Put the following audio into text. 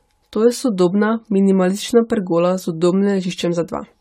To je sodobna minimalistična pergola z udobnim ležiščem za dva.